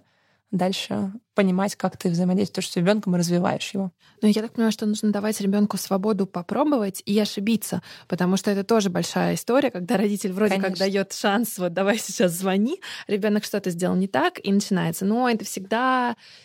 дальше понимать, как ты взаимодействуешь с ребенком и развиваешь его. Ну, я так понимаю, что нужно давать ребенку свободу попробовать и ошибиться, потому что это тоже большая история, когда родитель вроде Конечно. как дает шанс, вот давай сейчас звони, ребенок что-то сделал не так, и начинается, ну, это всегда